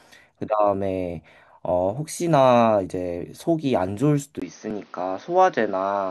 그다음에 어 혹시나 이제 속이 안 좋을 수도 있으니까 소화제나